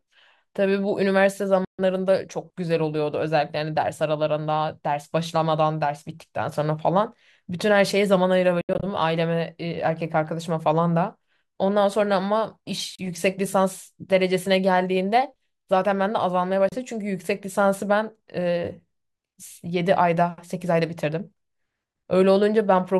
Tabii bu üniversite zamanlarında çok güzel oluyordu. Özellikle hani ders aralarında, ders başlamadan, ders bittikten sonra falan. Bütün her şeye zaman ayırabiliyordum. Aileme, e, erkek arkadaşıma falan da. Ondan sonra ama iş yüksek lisans derecesine geldiğinde zaten ben de azalmaya başladı. Çünkü yüksek lisansı ben e, 7 ayda, 8 ayda bitirdim. Öyle olunca ben